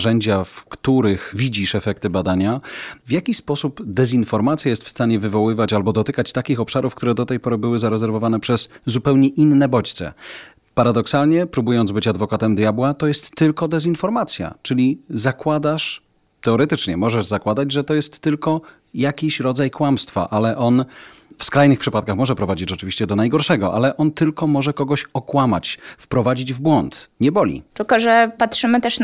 narzędzia, w których widzisz efekty badania, w jaki sposób dezinformacja jest w stanie wywoływać albo dotykać takich obszarów, które do tej pory były zarezerwowane przez zupełnie inne bodźce? Paradoksalnie, próbując być adwokatem diabła, to jest tylko dezinformacja, czyli zakładasz, teoretycznie możesz zakładać, że to jest tylko jakiś rodzaj kłamstwa, ale on w skrajnych przypadkach może prowadzić oczywiście do najgorszego, ale on tylko może kogoś okłamać, wprowadzić w błąd. Nie boli. Tylko, że patrzymy też na